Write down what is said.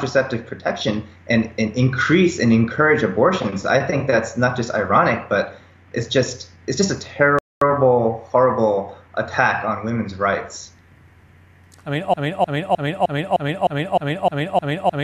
contraceptive protection and, and increase and encourage abortions i think that's not just ironic but it's just it's just a terrible horrible attack on women's rights i mean on